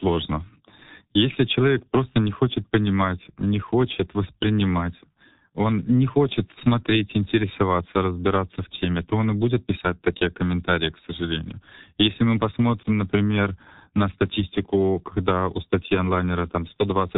сложно. Если человек просто не хочет понимать, не хочет воспринимать, он не хочет смотреть, интересоваться, разбираться в теме, то он и будет писать такие комментарии, к сожалению. Если мы посмотрим, например, на статистику, когда у статьи онлайнера там 120